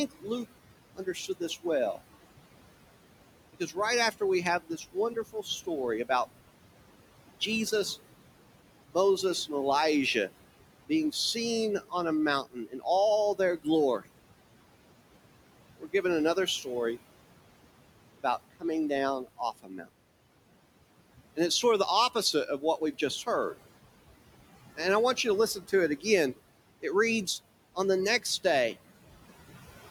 Luke understood this well. Because right after we have this wonderful story about Jesus, Moses, and Elijah being seen on a mountain in all their glory, we're given another story about coming down off a mountain. And it's sort of the opposite of what we've just heard. And I want you to listen to it again it reads, On the next day,